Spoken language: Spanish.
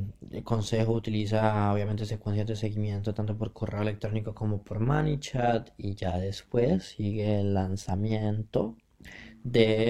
el consejo utiliza obviamente secuencias de seguimiento tanto por correo electrónico como por ManyChat y ya después sigue el lanzamiento del